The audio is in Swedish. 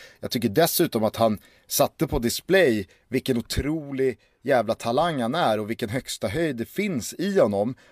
Jag tycker dessutom att han satte på display vilken otrolig jävla talang han är och vilken högsta höjd det finns i honom